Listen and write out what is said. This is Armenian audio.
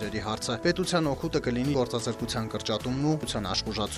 կադրերի հարցը պետության օգուտը կլինի գործազրկության կրճատում ստեղծումն ու արդյունաբերության աշխուժացումը։